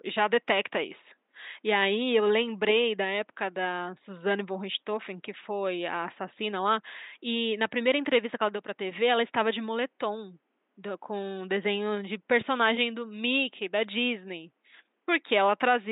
já detecta isso. E aí eu lembrei da época da Suzane von Richthofen, que foi a assassina lá, e na primeira entrevista que ela deu para a TV, ela estava de moletom, do- com um desenho de personagem do Mickey, da Disney. Porque ela trazia